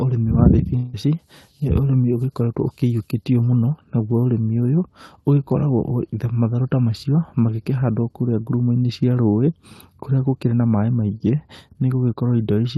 ũrĩmi wa thibinaji, nĩ ũrĩmi ũgĩkoretũo ũkĩyũkĩtio mũno. Naguo ũrĩmi ũyũ, ũgĩkoragũo matharũ ta macio magĩkĩhandwo kũrĩa ngurumo-inĩ cia rũĩ, kũrĩa gũkĩrĩ na maĩ maingĩ, nĩgũgĩkorwo indo ici,